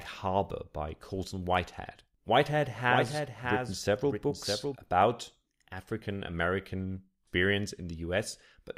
Harbor by Colson Whitehead. Whitehead has written several books about African American experience in the US, but